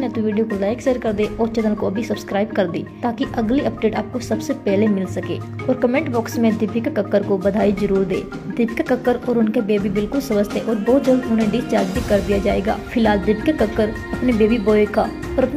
है तो वीडियो को लाइक शेयर कर दे और चैनल को अभी सब्सक्राइब कर दे ताकि अगली अपडेट आपको सबसे पहले मिल सके और कमेंट बॉक्स में दीपिका कक्कर को बधाई जरूर दे दीपिका कक्कर और उनके बेबी बिल्कुल स्वस्थ है और बहुत जल्द उन्हें डिस्चार्ज भी कर दिया जाएगा फिलहाल दीपिका कक्कर अपने बेबी बॉय का और अपनी